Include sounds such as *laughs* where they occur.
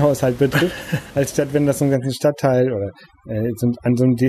Haushalt betrifft, *laughs* als statt wenn das so einen ganzen Stadtteil oder äh, so, an so einem